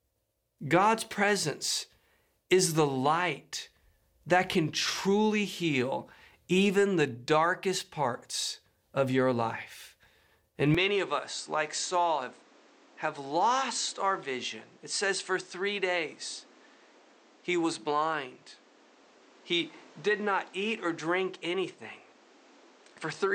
God's presence is the light that can truly heal even the darkest parts of your life. And many of us, like Saul, have, have lost our vision. It says for three days he was blind. He did not eat or drink anything for three